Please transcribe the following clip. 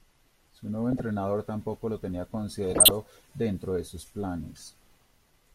Su nuevo entrenador tampoco lo tenía considerado dentro de sus planes.